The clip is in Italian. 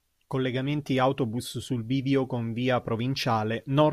Collegamenti autobus sul bivio con Via Provinciale Nord